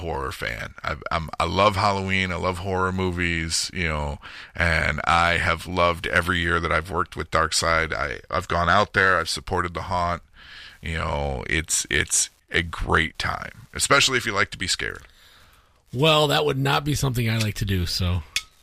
horror fan. I, am I love Halloween. I love horror movies, you know, and I have loved every year that I've worked with Darksyde. I, I've gone out there. I've supported the haunt. You know, it's it's a great time, especially if you like to be scared. Well, that would not be something I like to do. So